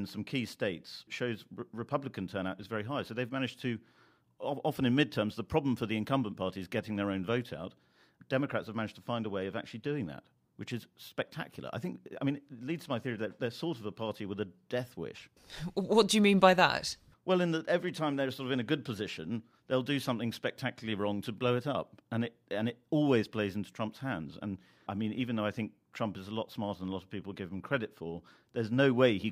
some key states shows re- Republican turnout is very high. So they've managed to, often in midterms, the problem for the incumbent party is getting their own vote out. Democrats have managed to find a way of actually doing that, which is spectacular. I think, I mean, it leads to my theory that they're sort of a party with a death wish. What do you mean by that? Well, in that every time they're sort of in a good position, they'll do something spectacularly wrong to blow it up, and it and it always plays into Trump's hands. And I mean, even though I think Trump is a lot smarter than a lot of people give him credit for, there's no way he